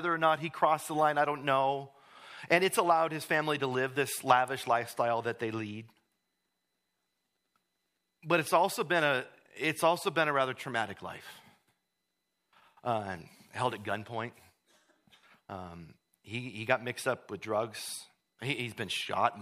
or not he crossed the line, I don't know. And it's allowed his family to live this lavish lifestyle that they lead. But it's also been a, it's also been a rather traumatic life. Uh, held at gunpoint. Um, he, he got mixed up with drugs he, has been shot